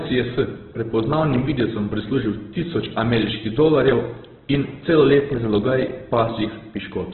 si je s prepoznavnim videzom prislužil tisoč ameriških dolarjev in celoletni zalogaj pasjih piškotov.